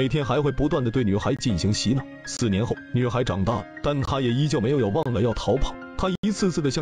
天还会不断的对女孩进行洗脑。四年后，女孩长大了，但她也依旧没有忘了要逃跑。她一次次的向